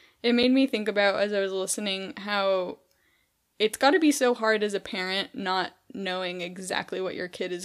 it made me think about as I was listening how it's got to be so hard as a parent not knowing exactly what your kid is